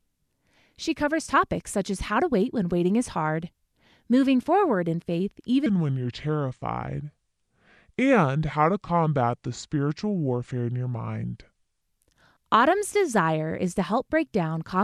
She covers topics such as how to wait when waiting is hard, moving forward in faith even when you're terrified, and how to combat the spiritual warfare in your mind. Autumn's desire is to help break down